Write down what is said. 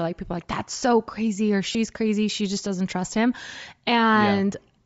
like people like that's so crazy or she's crazy. She just doesn't trust him, and. Yeah.